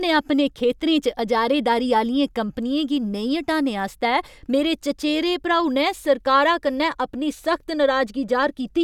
अपने खेतरें च अजारेदारी आह्लियें कंपनियें गी नेईं ह्टाने आस्तै मेरे चचेरे भ्राऊ ने सरकारा कन्नै अपनी सख्त नराजगी जाह्‌र कीती।